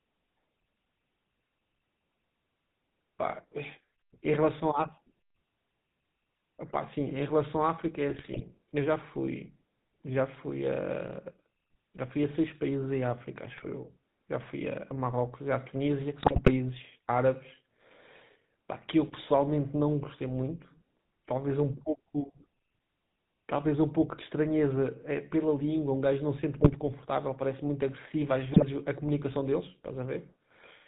pá, em relação à África, pá, sim, em relação à África é assim. Eu já fui, já fui a, já fui a seis países em África, acho eu. Já fui a, a Marrocos e à Tunísia, que são países árabes. Pá, que eu pessoalmente não gostei muito. Talvez um pouco, talvez um pouco de estranheza eh, pela língua. Um gajo não se sente muito confortável, parece muito agressivo às vezes a comunicação deles, estás a ver?